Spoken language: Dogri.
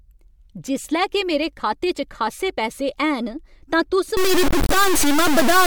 जिसलै के मेरे खाते च खासे पैसे हैन तां तुस मेरी भुगतान सीमा बधाऽ